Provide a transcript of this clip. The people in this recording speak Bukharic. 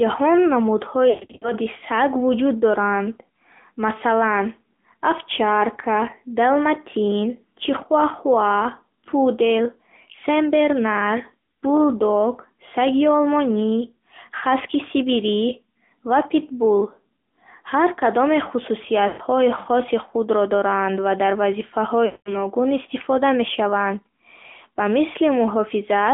ҷаҳон намудҳои зиёди саг вуҷуд доранд. Масалан, овчарка, далматин, чихуахуа, пудел, сенбернар, булдог, саги олмонӣ, хаски сибирӣ ва питбул. Ҳар кадоме хусусиятҳои хоси худро доранд ва дар вазифаҳои гуногун истифода мешаванд, ба мисли муҳофизат,